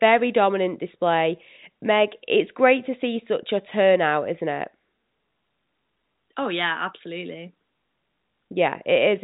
very dominant display. Meg, it's great to see such a turnout, isn't it? Oh, yeah, absolutely yeah it is